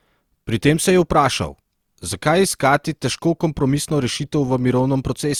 Pri tem se je vprašal: "Zakaj iskati težko kompromisno rešitev v mirovnem procesu?